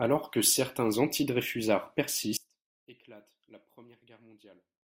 Alors que certains antidreyfusards persistent,